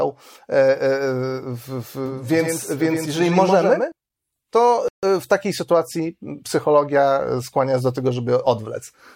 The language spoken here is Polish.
E, e, więc, więc jeżeli możemy, to e, w takiej sytuacji psychologia skłania nas do tego, żeby odwlec.